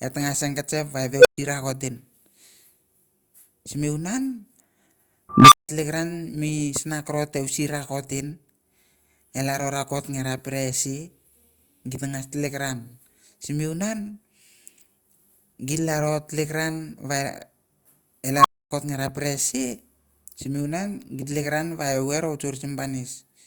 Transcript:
ateng as kenchep wah wosira akot nin simi wunah etlik ran me misna rokot ti si rakot nin alro ra nge pere si simimunan gitling ran wa rochur sim banis